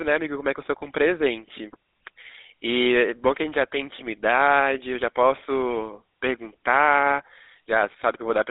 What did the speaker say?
né, amigo, como é que eu sou com presente. E é bom que a gente já tem intimidade, eu já posso perguntar, já sabe que eu vou dar